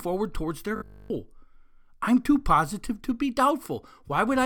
forward towards their goal. I'm too positive to be doubtful. Why would I